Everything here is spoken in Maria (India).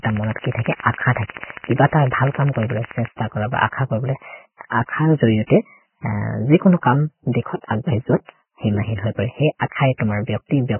ऐत मोनत् कि थके अख थके किब थके भल् कम् कोए बिल सेस्त कोर ब अख कोए बिल अख जो युते जिकुनो कम् देख अग् भैजुअत् हेइ महिन् होइ परे हेइ अख ये तुम्हर ब्यक्ति